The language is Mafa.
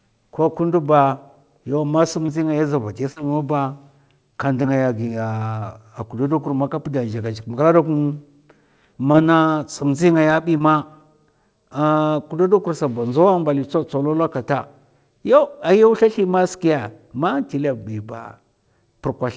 Ko ka ndo ba yau man sam ndzi ngaya a za vati sabi maba ka ndngaya gi klokokur man ka pda nzèkènzèk ma kla ɗauk mana sam ndzi ngaya bi ma ahh klokokur saba ndaw a mbali tsoltsolola kata, yaw a yaw slathi mas kè man tlè bi ba prkwath